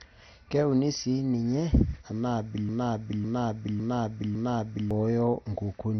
Keuni sii ninye enaabila naibooyo nkukuni.